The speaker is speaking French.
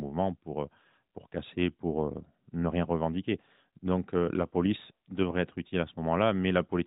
mouvements pour, euh, pour casser, pour ne rien revendiquer. Donc la police devrait être utile à ce moment-là, mais la politique